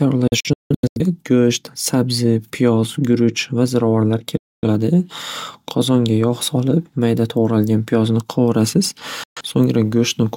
tayyorlash uchun bizga go'sht, sabzi, piyoz, guruch va ziravorlar kerak bo'ladi. Qozonga yog' solib, mayda tog'ralgan piyozni qovurasiz. So'ngra go'shtni